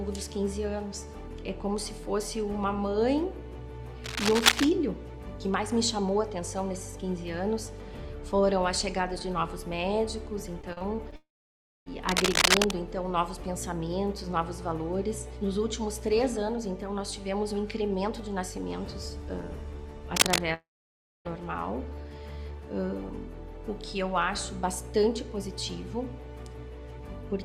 dos 15 anos. É como se fosse uma mãe e um filho. que mais me chamou a atenção nesses 15 anos foram a chegada de novos médicos, então, agregando então novos pensamentos, novos valores. Nos últimos três anos, então, nós tivemos um incremento de nascimentos. Uh, através normal, o que eu acho bastante positivo,